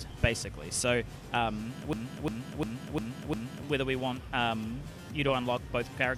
basically. So um, we whether we want um, you to unlock both characters